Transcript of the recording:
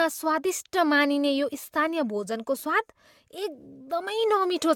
स्वादिष्ट मानिने यो स्थानीय भोजनको स्वाद एकदमै नमिठो